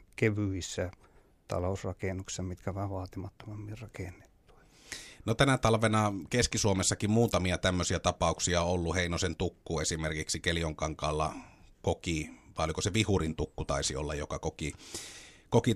kevyissä talousrakennuksissa, mitkä vähän vaatimattomammin rakennettu. No tänä talvena Keski-Suomessakin muutamia tämmöisiä tapauksia on ollut. Heinosen tukku esimerkiksi Keljonkankaalla koki, vai oliko se Vihurin tukku taisi olla, joka koki koki